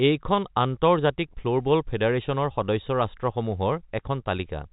এইখন আন্তৰ্জাতিক ফ্ল'ৰবল ফেডাৰেচনৰ সদস্য ৰাষ্ট্ৰসমূহৰ এখন তালিকা।